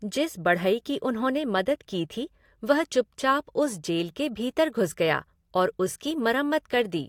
जिस बढ़ई की उन्होंने मदद की थी वह चुपचाप उस जेल के भीतर घुस गया और उसकी मरम्मत कर दी।